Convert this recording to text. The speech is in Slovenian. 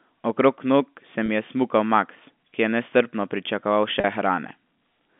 Okrog nog se mi je smukal Maks, ki je nestrpno pričakoval še hrane.